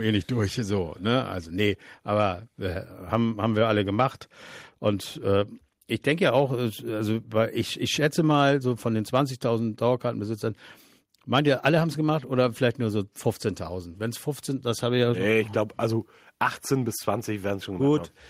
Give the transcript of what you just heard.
eh nicht durch. So, ne? Also, nee, aber äh, haben, haben wir alle gemacht. Und äh, ich denke ja auch, also ich, ich schätze mal, so von den 20.000 Dauerkartenbesitzern, meint ihr, alle haben es gemacht oder vielleicht nur so 15.000? Wenn es 15, das habe ich ja schon. Nee, ich glaube, also 18 bis 20 werden es schon gemacht.